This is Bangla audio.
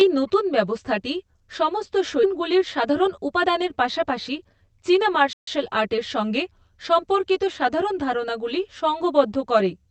এই নতুন ব্যবস্থাটি সমস্ত শৈলী ধরণগুলির সাধারণ উপাদানের পাশাপাশি চীনা মার্শাল আর্টের সঙ্গে সম্পর্কিত সাধারণ ধারণাগুলি সঙ্ঘবদ্ধ করে।